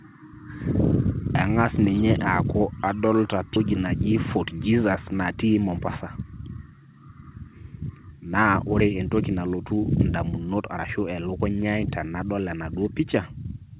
eng'as ninye eeku adolita ewuoji naji Fort Jesus natii Mombasa naa ore entoki nalotu indamunot arashu elukunya ai tenedol enaduo pisha